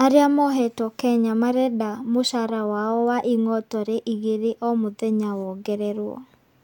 Arĩa mohetwo Kenya marenda mũcara wao wa ing'otore igere o mũthenya wongererwo.